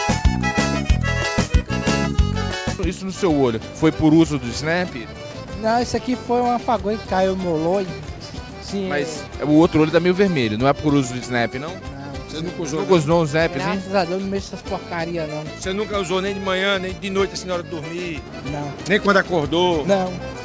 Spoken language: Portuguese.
Isso no seu olho, foi por uso do Snap? Não, isso aqui foi uma fagulha que caiu no olho. Sim. Mas é. o outro olho tá meio vermelho, não é por uso do Snap, não? Você nunca usou? Nunca né? usou um zap, assim? Graças hein? a Deus não mexo essas porcarias, não. Você nunca usou nem de manhã, nem de noite, assim, na hora de dormir? Não. Nem quando acordou? Não.